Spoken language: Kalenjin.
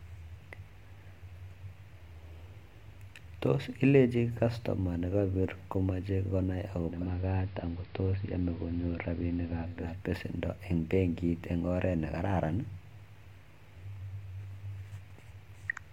Tos kilechin customer nee nyony komech konai akopa ne makat amuu tos yamee konyor rapinik ab pesenda eng benkit eng oret nee kararan